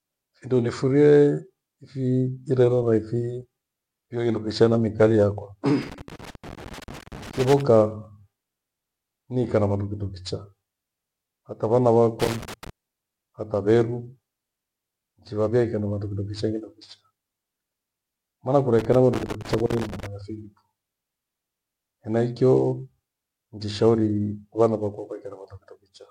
Findo nifuriee, ifi kirero na ifi hiyohiyo ndo mishanami niikalie akwa. kyevoka miikaa na vandu kindonicha hata vana vakwa, hata veghu nichivavia viikae na vandu vindo kichaa enenda vicha. Maana kura iikaa na vandu kindokichaa, kulenyenomanya feliki. Henaiko mitishawanyuenyi wana vako kwaikya na vanda